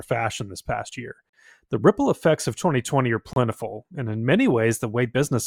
fashion this past year. The ripple effects of 2020 are plentiful, and in many ways, the way business